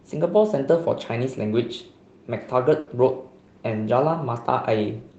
Singapore Centre For Chinese Language MacTaggart Road and Jalan Mata Ayer